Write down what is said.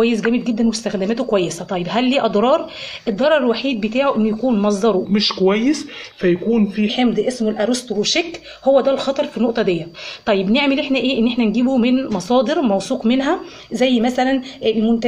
كويس جامد جدا واستخداماته كويسه طيب هل ليه اضرار الضرر الوحيد بتاعه انه يكون مصدره مش كويس فيكون في حمض اسمه الارستروشيك هو ده الخطر في النقطه دي طيب نعمل احنا ايه ان احنا نجيبه من مصادر موثوق منها زي مثلا آه، المنتجات